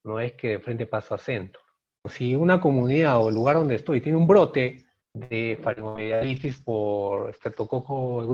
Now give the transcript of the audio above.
No es que de frente paso a centro. Si una comunidad o el lugar donde estoy tiene un brote de faringoamigdalitis por de